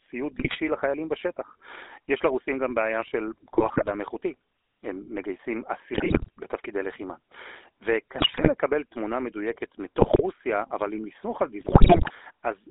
ציוד אישי לחיילים בשטח. יש לרוסים גם בעיה של כוח אדם איכותי. הם מגייסים אסירים לתפקידי לחימה. וקשה לקבל תמונה מדויקת מתוך רוסיה, אבל אם נסמוך על דיווחים, אז